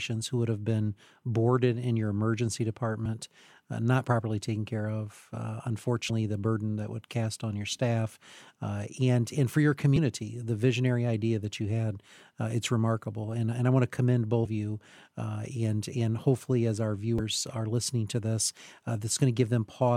patients who would have been boarded in your emergency department, uh, not properly taken care of. Uh, unfortunately, the burden that would cast on your staff uh, and and for your community, the visionary idea that you had uh, it's remarkable, and and I want to commend both of you, uh, and and hopefully as our viewers are listening to this, uh, that's going to give them pause